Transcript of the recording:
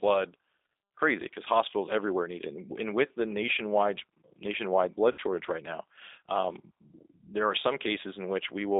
blood crazy because hospitals everywhere need it. And, and with the nationwide nationwide blood shortage right now. Um, there are some cases in which we